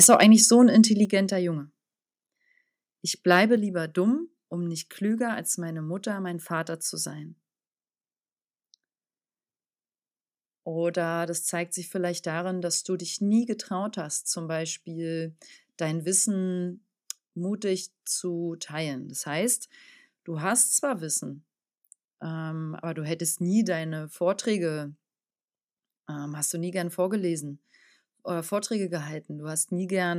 ist doch eigentlich so ein intelligenter Junge. Ich bleibe lieber dumm, um nicht klüger als meine Mutter, mein Vater zu sein. Oder das zeigt sich vielleicht darin, dass du dich nie getraut hast, zum Beispiel dein Wissen mutig zu teilen. Das heißt, du hast zwar Wissen, ähm, aber du hättest nie deine Vorträge, ähm, hast du nie gern vorgelesen oder Vorträge gehalten. Du hast nie gern